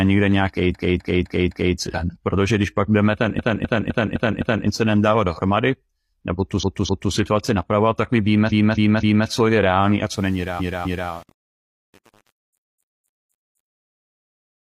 někde nějaký incident. Protože když pak jdeme ten incident dávat dohromady, nebo tu situaci napravovat, tak my víme, co je reálný a co není reálný. Je to mnohem jednodušší nebo lepší,